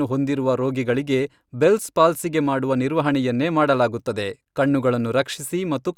ಹೊಂದಿರುವ ರೋಗಿಗಳಿಗೆ, ಬೆಲ್ಸ್ ಪಾಲ್ಸಿಗೆ ಮಾಡುವ ನಿರ್ವಹಣೆಯನ್ನೇ ಮಾಡಲಾಗುತ್ತದೆ, ಕಣ್ಣುಗಳನ್ನು ರಕ್ಷಿಸಿ ಮತ್ತು